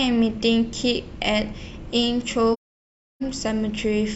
Am meeting Kit At Yin Cemetery